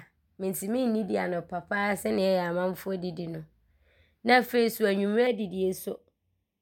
mentim nnidi anɔpa pa ara sɛdeɛ ɔyɛ a amanfoɔ didi no ne afei so anwummerɛ adidie so